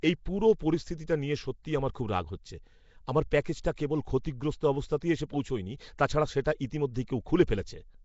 এই পুরো পরিস্থিতিটা নিয়ে সত্যিই আমার খুব রাগ হচ্ছে । আমার প্যাকেজটা কেবল ক্ষতিগ্রস্ত অবস্থাতেই এসে পৌঁছয়নি, তাছাড়াও সেটা ইতিমধ্যেই কেউ খুলে ফেলেছে!